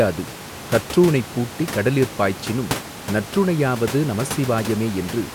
கற்றூணைப்பூட்டி கடலிற் பாய்ச்சினும் நற்றுணையாவது நமசிவாயமே என்று